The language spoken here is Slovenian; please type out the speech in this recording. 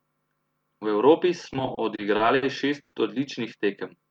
V Evropi smo odigrali šest odličnih tekem.